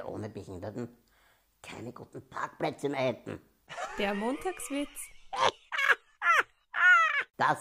ohne Behinderten keine guten Parkplätze mehr hätten. Der Montagswitz. Das